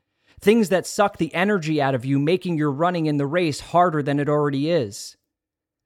Things that suck the energy out of you, making your running in the race harder than it already is.